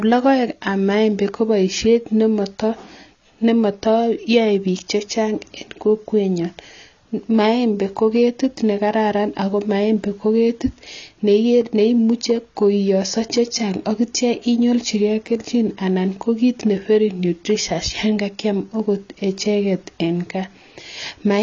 logoek ak maembe ko boisiet ne moto, ne motoyoe biik chechang' eng kokwenyon. Maembe ko ketit ne kararan ago maembe neiger neimuche koiyoso chechang' agitio inyorchigei kelchin anan ko kit ne very nutritious ayan kakiam angot echet eng gaa.